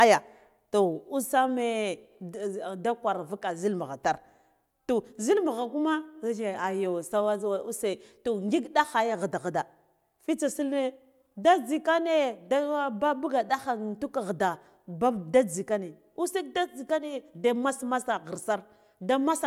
ghaya toh usamae da da kwar vuka zil mugha tar toh zil mugha kuma zere ayo use sawa sawa use to ngik dagha ai ghida shide fitsa thirnr dad zika ne da babuge ɗatha ntuk ghida bab dad zikana usukdad zikane da mes masa ghar sar de masakha